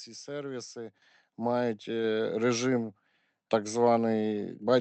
ці сервіси мають е, режим так званий